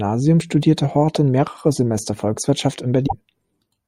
Gymnasium studierte Horten mehrere Semester Volkswirtschaft in Berlin.